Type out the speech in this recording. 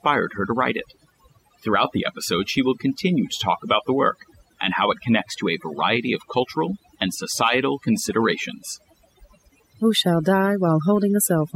inspired her to write it. Throughout the episode, she will continue to talk about the work and how it connects to a variety of cultural and societal considerations. Who shall die while holding a cell